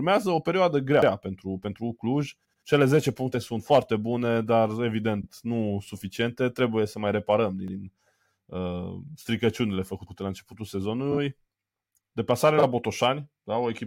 urmează o perioadă grea pentru, pentru Cluj. Cele 10 puncte sunt foarte bune, dar evident nu suficiente. Trebuie să mai reparăm din stricăciunile făcute la începutul sezonului. Deplasare la Botoșani, da? o